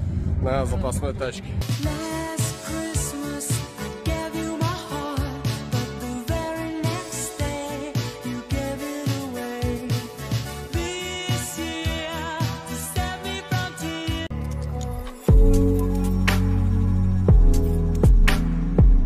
на запасной тачке.